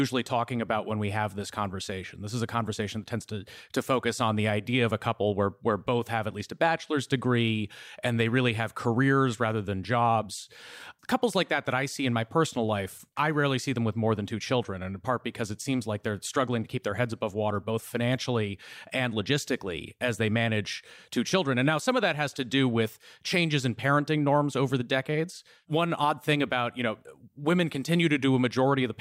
usually talking about when we have this conversation. This is a conversation that tends to to focus on the idea of a couple where where both have at least a bachelor's degree and they really have careers rather than jobs. Couples like that that I see in my personal life, I rarely see them with more than two children, and in part because it seems like they're struggling to keep their heads above water both financially and logistically as they manage two children. And now some of that has to do with changes in parenting norms over the decades. One odd thing about, you know, women continue to do a majority of the